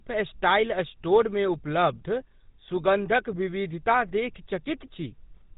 Lifestyle स्टोरमे उपलब्ध सुगन्धक विविधता देखि चकित छी।